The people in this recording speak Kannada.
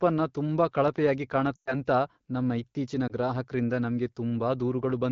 ಉತ್ಪನ್ನ ತುಂಬಾ ಕಳಪೆಯಾಗಿ ಕಾಣತ್ತೆ ಅಂತ ನಮ್ಮ ಇತ್ತೀಚಿನ ಗ್ರಾಹಕ್ರಿಂದ ನಮ್ಗೆ ತುಂಬಾ ದೂರುಗಳು